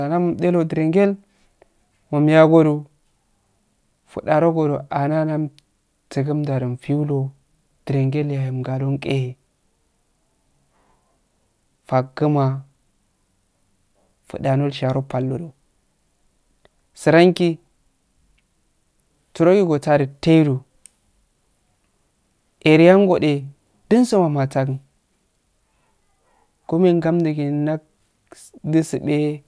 duirengel imyagodu fudaron goro are dam sigemda du emfiulu derengel yahe emgaron ngi he fakquma fuda rasha nombal iodo siranki tsirogi kosa de taidu are ango eh dunsoma ma sagin komen gamdu gi ndadu sube